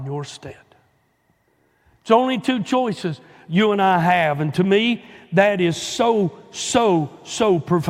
your stead. It's only two choices you and I have, and to me, that is so, so, so profound.